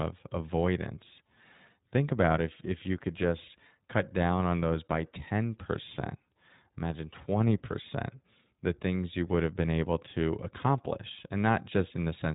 of avoidance. Think about if, if you could just cut down on those by 10%, imagine 20% the things you would have been able to accomplish. And not just in the sense